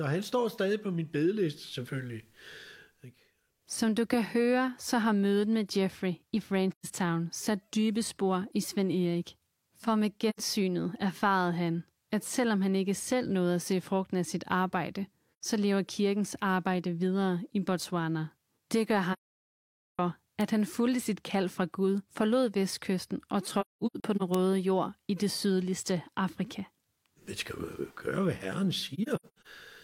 han står stadig på min bedeliste, selvfølgelig. Som du kan høre, så har mødet med Jeffrey i Francistown sat dybe spor i Svend Erik. For med gensynet erfarede han, at selvom han ikke selv nåede at se frugten af sit arbejde, så lever kirkens arbejde videre i Botswana. Det gør ham for, at han fulgte sit kald fra Gud, forlod vestkysten og trådte ud på den røde jord i det sydligste Afrika man skal gøre, hvad Herren siger.